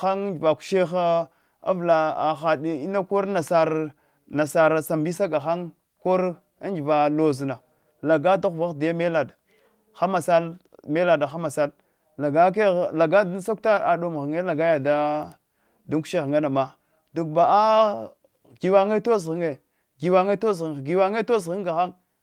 han angiva kusheha avla hahs ina korl nasar nasar sambisa gahan t kor angwa hozna laga da ghuva ahdiya melada hamma sal melada hamma sal laga dan salkuta dan ghanye laga yada dom kushche naana ma duba a gwanye tos gywanye toz gywan gahen